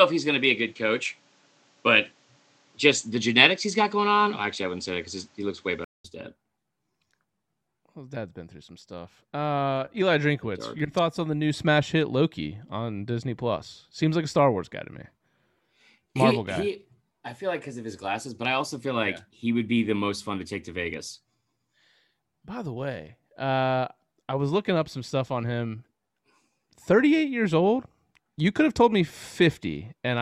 if he's going to be a good coach, but just the genetics he's got going on. Oh, actually, I wouldn't say that because he looks way better than his dad his dad's been through some stuff. Uh, Eli Drinkwitz, Dark. your thoughts on the new smash hit Loki on Disney Plus? Seems like a Star Wars guy to me. Marvel he, guy. He, I feel like because of his glasses, but I also feel like yeah. he would be the most fun to take to Vegas. By the way, uh, I was looking up some stuff on him. 38 years old. You could have told me 50, and